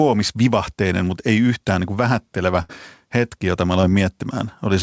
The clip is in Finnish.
koomisvivahteinen, mutta ei yhtään niin kuin vähättelevä hetki, jota mä aloin miettimään, oli